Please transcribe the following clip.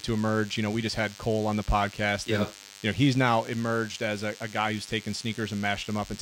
to emerge, you know, we just had Cole on the podcast. Yeah. And, you know, he's now emerged as a, a, guy who's taken sneakers and mashed them up and